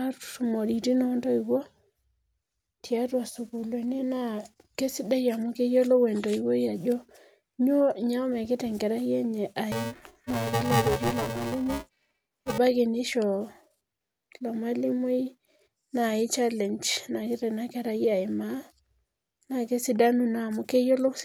tumoritin o ntoiwuo, tiatua sukuuluni naa keisidai amu keyiolou entoiwoi ajo nyoo megira enkerai enye aim, naa kelo airorie ilo malimui, ebaiki neisho ilo malimui naai challenge nagira ina kerai aimaa naa kesidanu amu keyiolou sii